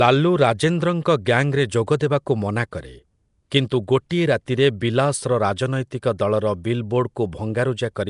ଲାଲୁ ରାଜେନ୍ଦ୍ରଙ୍କ ଗ୍ୟାଙ୍ଗ୍‌ରେ ଯୋଗଦେବାକୁ ମନା କରେ, କିନ୍ତୁ ଗୋଟିଏ ରାତିରେ ବିଲାସ୍‌ର ରାଜନୈତିକ ଦଳର ବିଲ୍ ବୋର୍ଡକୁ ଭଙ୍ଗାରୁଜା କରି